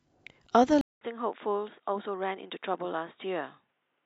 other listing hopefuls also ran into trouble last year